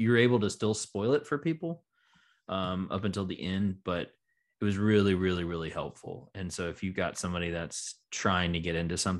you're able to still spoil it for people um, up until the end but it was really really really helpful and so if you've got somebody that's trying to get into something